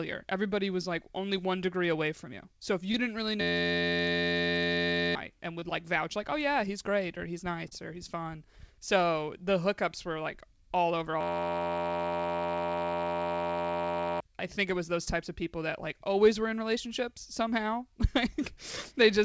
Everybody was like only one degree away from you. So if you didn't really know guy and would like vouch, like, oh yeah, he's great or he's nice or he's fun. So the hookups were like all over all I think it was those types of people that like always were in relationships somehow. like they just